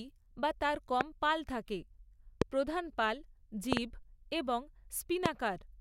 বা তার কম পাল থাকে, প্রধান পাল, জিব এবং স্পিনাকার।